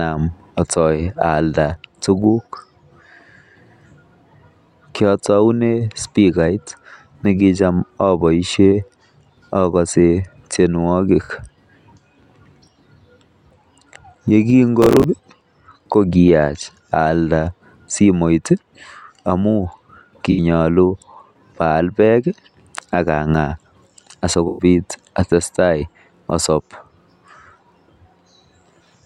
ase aalda tuguk kiataunee stika agose tienuokik yegingorup ih kokiach alda simoit ih konyalu aal bek ih akang'aa asikobit atestai asob